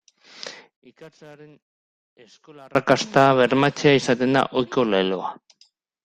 Ikaslearen eskola-arrakasta bermatzea izaten da ohiko leloa.